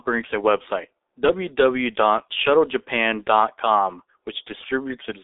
operates a website, www dot shuttle-japan dot com, which distributes its